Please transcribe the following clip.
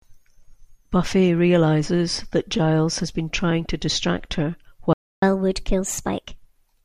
Buffy realizes that Giles has been trying to distract her while Wood kills Spike.